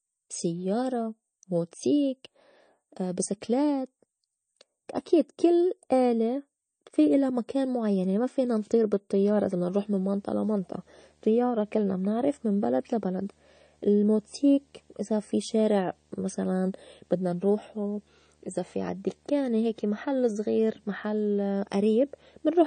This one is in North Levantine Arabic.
سيّارة، موتسيك، بسكلات، أكيد كل آلة في إلا مكان مُعيّن ما فينا نطير بالطيّارة إذا بدنا نروح من منطئة لا منطئة الطيّارة كلنا منعرف من بلد لا بلد، الموتسيك إذا في شارع مسلاً بدنا نروحو إذا في عالدّكانة هيك محل زغير محل أريب منروح